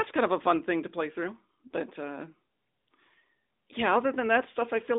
that's kind of a fun thing to play through. But uh, yeah, other than that stuff, I feel